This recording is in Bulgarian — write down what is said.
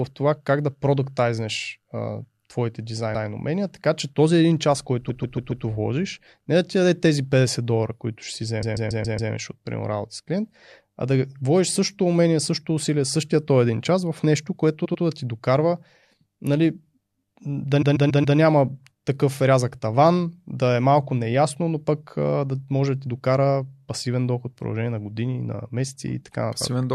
в това как да продуктайзнеш а, твоите дизайн умения, така че този един час, който вложиш, не да ти даде тези 50 долара, които ще си вземеш от примерно работа с клиент, а да вложиш същото умение, същото усилие, същия този един час в нещо, което да ти докарва нали, да няма такъв рязък таван, да е малко неясно, но пък а, да може да ти докара пасивен доход в продължение на години, на месеци и така нататък. Пасивен